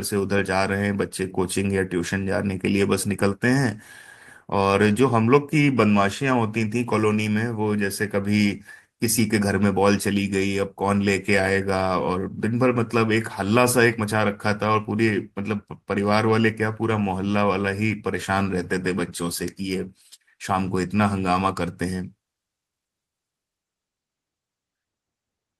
से उधर जा रहे हैं बच्चे कोचिंग या ट्यूशन जाने के लिए बस निकलते हैं और जो हम लोग की बदमाशियां होती थी कॉलोनी में वो जैसे कभी किसी के घर में बॉल चली गई अब कौन लेके आएगा और दिन भर मतलब एक हल्ला सा एक मचा रखा था और पूरे मतलब प- परिवार वाले क्या पूरा मोहल्ला वाला ही परेशान रहते थे बच्चों से कि ये शाम को इतना हंगामा करते हैं